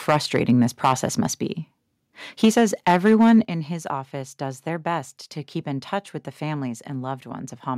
frustrating this process must be. He says everyone in his office does their best to keep in touch with the families and loved ones of